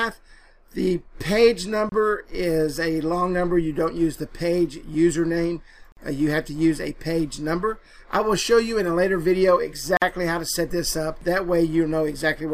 The page number is a long number. You don't use the page username. Uh, you have to use a page number. I will show you in a later video exactly how to set this up. That way you know exactly where